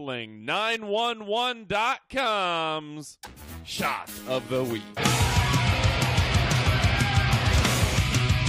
Wrestling911.com's Shot of the Week.